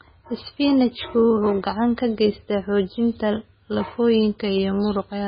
Isbaanishku wuxuu gacan ka geysataa xoojinta lafooyinka iyo muruqyada.